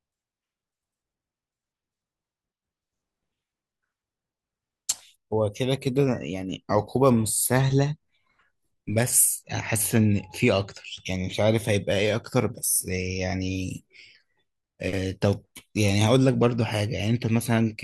هو كده كده يعني عقوبة مش سهلة بس حاسس ان في اكتر يعني مش عارف هيبقى ايه اكتر بس يعني آه، طب يعني هقول لك برضو حاجة يعني انت مثلا ك...